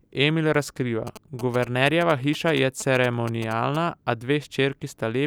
Emil razkriva: 'Guvernerjeva hiša je ceremonialna, a dve hčerki sta